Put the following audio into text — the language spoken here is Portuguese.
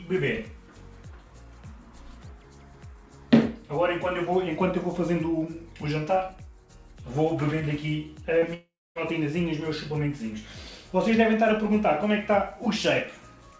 beber. Agora, enquanto eu vou, enquanto eu vou fazendo o, o jantar, vou bebendo aqui a proteínazinha, os meus suplementozinhos. Vocês devem estar a perguntar como é que está o shape.